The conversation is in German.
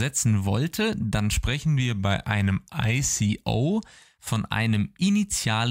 übersetzen wollte, dann sprechen wir bei einem ICO von einem initialen